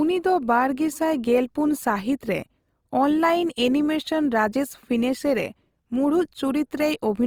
ᱩᱱᱤ ᱫᱚ ᱵᱟᱨᱜᱮᱥᱟᱭ ᱜᱮᱞᱯᱩᱱ ᱥᱟᱹᱦᱤᱛ ᱨᱮ ᱚᱱᱞᱟᱭᱤᱱ ᱮᱱᱤᱢᱮᱥᱚᱱ ᱨᱟᱡᱮᱥ ᱯᱷᱤᱱᱮᱥᱮ ᱨᱮ ᱢᱩᱬᱩᱛ ᱪᱩᱨᱤᱛ ᱨᱮᱭ ᱚᱵᱷᱤᱱᱚᱭ